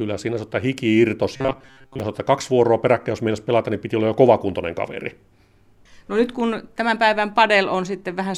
kyllä siinä sanotaan hiki irtos ja kyllä sanotaan kaksi vuoroa peräkkäin, jos meinasi pelata, niin piti olla jo kovakuntoinen kaveri. No nyt kun tämän päivän padel on sitten vähän